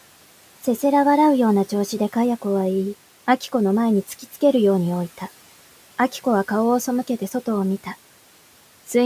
せせら笑うような調子でかや子は言い、あきこの前に突きつけるように置いた。あきこは顔を背けて外を見た。水